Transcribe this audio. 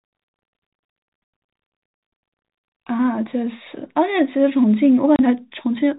啊，确实。而且其实重庆，我感觉它重庆，